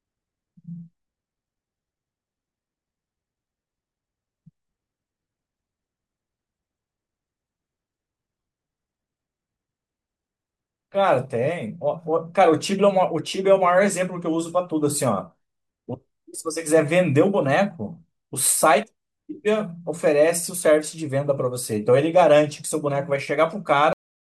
Cara, tem. Ó, ó, Cara, o Tibia é, o ma- o Tibia é o maior exemplo que eu uso pra tudo, assim, ó. O- Se você quiser vender o boneco, o site do Tibia oferece o serviço de venda pra você. Então ele garante que seu boneco vai chegar pro cara,